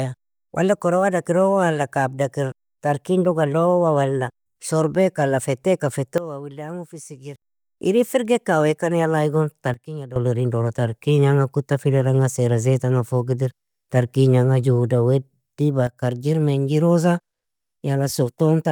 wallo korowada kirowa, wala kabda kir tarkinlog alowa, walal shorbeka alla feteaka fetowa, wildi angu fisigir, irin firgeka awe ikani, yala igon tarking dolirin doro, tarkign anga kuta filer anga saira, zeet anga fog edir, tarkign anga juda wediba, karjir menjirosa, yala su_tom